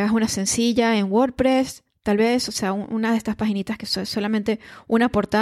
hagas una sencilla en WordPress, tal vez, o sea, una de estas paginitas que es solamente una portada